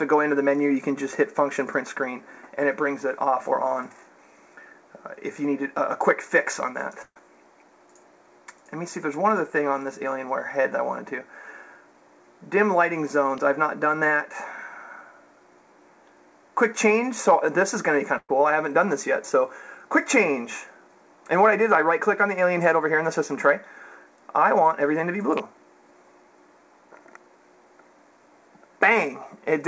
to go into the menu, you can just hit function print screen, and it brings it off or on uh, if you need a, a, quick fix on that. Let me see if there's one other thing on this Alienware head that I wanted to. Dim lighting zones, I've not done that. Quick change, so this is going to be kind of cool. I haven't done this yet, so quick change and what I did is I right clicked on the alien head over here in the system tray. I want everything to be blue. Bang! It